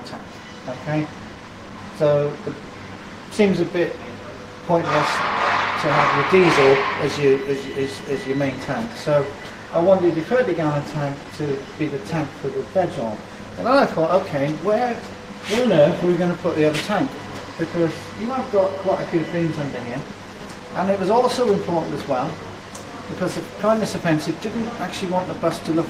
tank, okay? So it seems a bit pointless to have your diesel as, you, as, as, as your main tank. So I wanted the 30 gallon tank to be the tank for the veg on. And I thought, okay, where on earth are we going to put the other tank? Because you have got quite a few things under here. And it was also important as well because the kindness offensive didn't actually want the bus to look